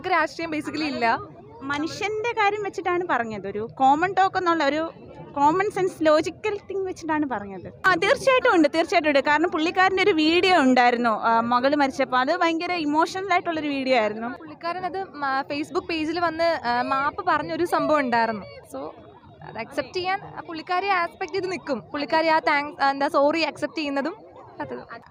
നമുക്ക് രാഷ്ട്രീയം ബേസിക്കലി ഇല്ല മനുഷ്യന്റെ കാര്യം വെച്ചിട്ടാണ് പറഞ്ഞത് ഒരു കോമൺ ടോക്ക് എന്നുള്ള ഒരു കോമൺ സെൻസ് ലോജിക്കൽ തിങ് വെച്ചിട്ടാണ് പറഞ്ഞത് ആ തീർച്ചയായിട്ടും ഉണ്ട് തീർച്ചയായിട്ടും ഉണ്ട് കാരണം പുള്ളിക്കാരൻ്റെ ഒരു വീഡിയോ ഉണ്ടായിരുന്നു മകൾ മരിച്ചപ്പോൾ അത് ഭയങ്കര ഇമോഷണൽ ആയിട്ടുള്ളൊരു വീഡിയോ ആയിരുന്നു പുള്ളിക്കാരൻ അത് ഫേസ്ബുക്ക് പേജിൽ വന്ന് മാപ്പ് പറഞ്ഞൊരു സംഭവം ഉണ്ടായിരുന്നു സോ അത് അക്സെപ്റ്റ് ചെയ്യാൻ പുള്ളിക്കാരെ ആസ്പെക്ട് ചെയ്ത് നിൽക്കും പുള്ളിക്കാരി ആ താങ്ക്സ് എന്താ സോറി അക്സെപ്റ്റ് ചെയ്യുന്നതും